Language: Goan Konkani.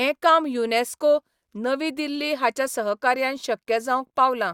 हें काम युनेस्को, नवीदिल्ली हांच्या सहकार्यान शक्य जावंक पावलां.